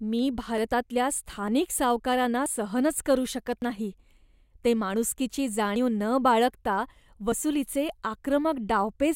मी भारतातल्या स्थानिक सावकारांना सहनच करू शकत नाही, ते माणुसकीची जाणीव न बाळगता वसुलीचे आक्रमक डावपेच